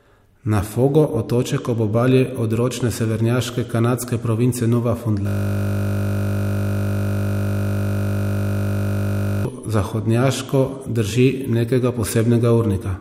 Na Fogo, otoček ob obali odročne severnjaške kanadske province Nova Fundlandija, zahodnjaško drži nekega posebnega urnika.